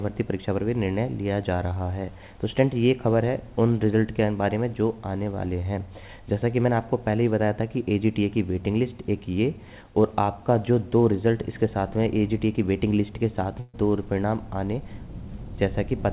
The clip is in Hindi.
भर्ती परीक्षा पर भी निर्णय लिया जा रहा है तो स्टेंट ये खबर है उन रिजल्ट के बारे में जो आने वाले हैं जैसा कि मैंने आपको पहले ही बताया था कि ए की वेटिंग लिस्ट एक ये और आपका जो दो रिजल्ट इसके साथ में ए की वेटिंग लिस्ट के साथ में दो परिणाम आने जैसा कि पता